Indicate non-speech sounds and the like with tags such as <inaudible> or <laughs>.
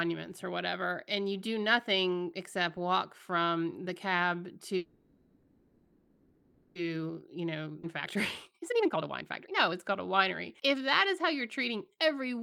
monuments or whatever, and you do nothing except walk from the cab to, you know, factory. <laughs> is it even called a wine factory? No, it's called a winery. If that is how you're treating every